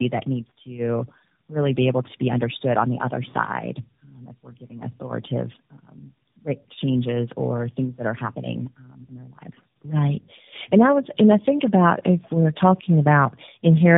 that needs to really be able to be understood on the other side giving authoritative um, rate changes or things that are happening um, in their lives. Right, and I would, and I think about if we're talking about inheriting